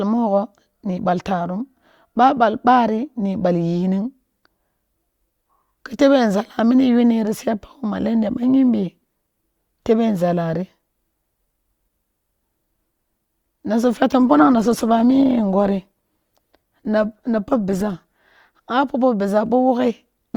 mọghọ ni ɓa ɓal mọghọ ni ɓal taarum, ɓa ɓal ɓari ni ɓal yining. Ki tebe nzala mini yuniri siya pagh malen de ɓa nyimbi? Tebe nzala ri. Na si fetti panang na si sub amii nnggọri, na- na pob bizza. Ba pebobizza ɓo wọghe na